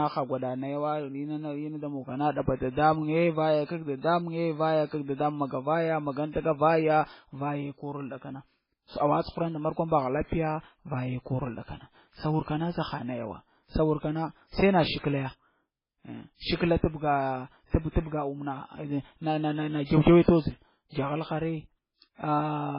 ha gwaɗa naya wa ina na, inna da mog ka na ɗaɓa t'dada muŋe eh vage kag dadamuŋe eh vaye kay dadamuŋ maga vaya, magan taka vaya, korəl ɗakana to awa tsuhura nda murkwam mbagh lapiya vaye korəl ɗakana, sa wurka na sa ha naya vaya wa, sa wuirka na se na shəka luwa ya? Shəkəla tabga tab tabga wum na na-na-na na dew-dewe t'dzəl, dahelha re